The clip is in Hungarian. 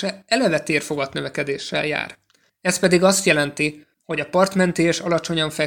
eleve térfogat növekedéssel jár. Ez pedig azt jelenti, hogy a partmenti és alacsonyan